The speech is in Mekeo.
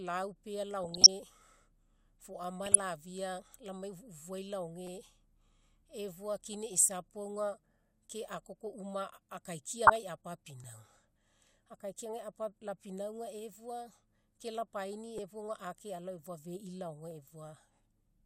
laupea laoge, foama lafia lamai ufuai laoge efua kina eisapu auga ke akoko uma akaikiagai apa apinauga. Akaikiagai lapinauga efua ke lapainii efua ake alao efua feii laoge efua,